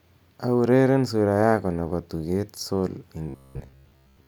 aureren sura yako nebo tuget sol inguni